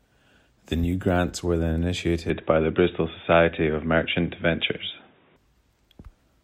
The new grants were then initiated by the Bristol Society of Merchant Ventures.